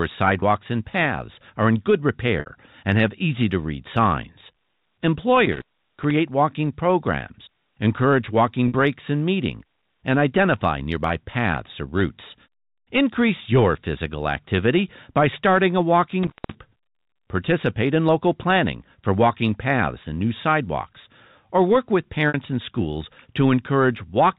sidewalks and paths are in good repair and have easy to read signs. Employers create walking programs, encourage walking breaks in meetings, and identify nearby paths or routes. Increase your physical activity by starting a walking Participate in local planning for walking paths and new sidewalks, or work with parents and schools to encourage walking